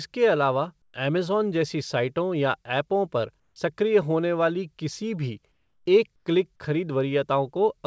इसके अलावा, ऐमेज़ॉन जैसी साइटों या ऐपों पर सक्रिय होने वाली किसी भी 'एक क्लिक' खरीद वरीयताओं को